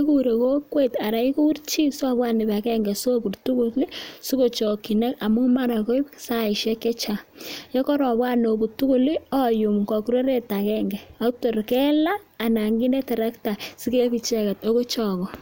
kegure kokwet anan igur chi sobwan kibagenge sobut tugul ii sigochokinok amun mara koib saishek che chang. Ye karobwan obut tugul ii oyum en keberut agenge ak tor ke laa anan kinde terekta sikeib icheget agoi chogo.